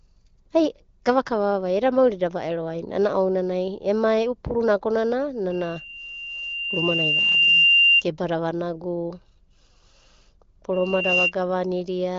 ai gava vavaida, eda maurina da va'eroaina ounanai ema e'u puruna agonana nana rumanai vo'abia. Gebada vanagu, boromada vagavanidia,